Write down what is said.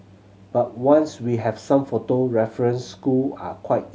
but once we have some photo references school are quite